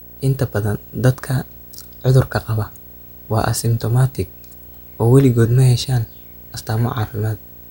Inta badan dadka cudurka qaba waa asymptomatic oo weligood ma yeeshaan astaamo caafimaad.